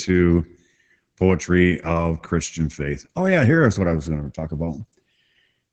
to poetry of Christian faith. Oh yeah, here is what I was going to talk about.